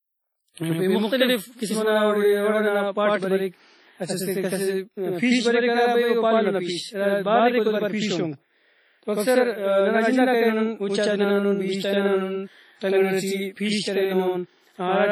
پین مختلف قسم ئنا اوڑے وڑئنا پاٹ بریک اچھاکسے پیش بریک ہرابھئی او پالُنا پیش ہرا بارِک اودے پارہ پیشُنگ۔ تو اکثر ننا جنداک کرینن اُچاتا ہنانُن بیش تاہنانُن ٹرنگڑ ٹی پیش کرینُن ہراکہ